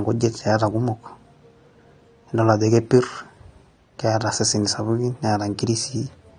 nkujit eeta kumok , nidolajo kepirr keeta iseseni sapukin ,neeta nkiri sii